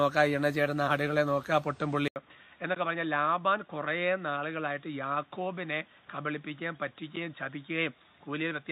നോക്കുക ഇണചേടുന്ന ആടുകളെ നോക്കുക പൊട്ടും പുള്ളിയോ എന്നൊക്കെ പറഞ്ഞ ലാബാൻ കുറേ നാളുകളായിട്ട് യാക്കോബിനെ കബളിപ്പിക്കുകയും പറ്റിക്കുകയും ചതിക്കുകയും കൂലിയിൽ